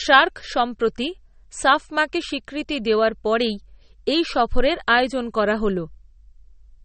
SAARC সম্প্রতি সাফমাকে স্বীকৃতি দেওয়ার পরেই, এই সফরের আয়োজন করা হল